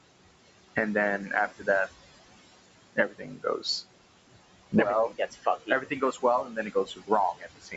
And then after that, everything goes. Well, everything gets fucking. Everything goes well, and then it goes wrong at the same